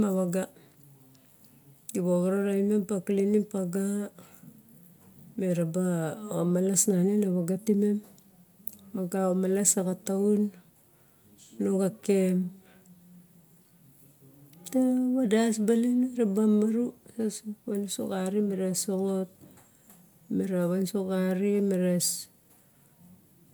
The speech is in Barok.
divovoro ravi mem pava, klinim paga meraba o malas ningin avaga timem, vaga o malas a xatuan nao xa kem me raba vadas balin, mira van uso xari, mira sosongot, mira van uso xa ari, mira